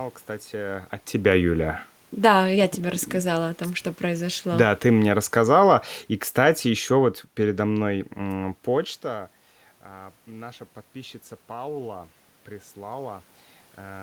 кстати, от тебя, Юля. Да, я тебе рассказала о том, что произошло. Да, ты мне рассказала. И, кстати, еще вот передо мной почта. А, наша подписчица Паула прислала. Эм,